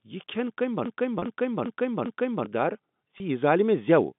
یہ کھین کٔمۍ بنوو؟ دار زِ یہِ زالِہ مےٚ زِیو۔